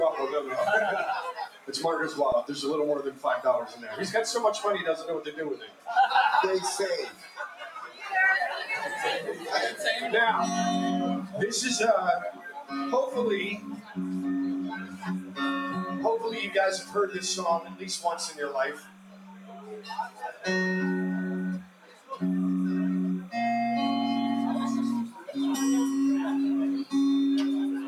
waffle. No, no. It's Marco's wallet. There's a little more than five dollars in there. He's got so much money, he doesn't know what to do with it. They save. Now, this is uh, hopefully, hopefully you guys have heard this song at least once in your life.